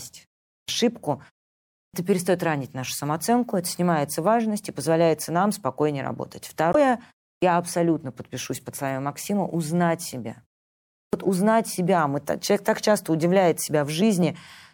в ошибку, это перестает ранить нашу самооценку, это снимается важность и позволяет нам спокойнее работать. Второе, я абсолютно подпишусь под словами Максима, узнать себя. Вот узнать себя. Мы, человек так часто удивляет себя в жизни.